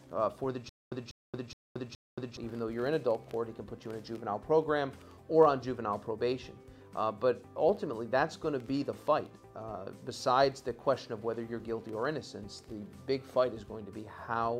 uh, for the judge Even though you're in adult court, he can put you in a juvenile program or on juvenile probation. Uh, but ultimately, that's going to be the fight. Uh, besides the question of whether you're guilty or innocent, the big fight is going to be how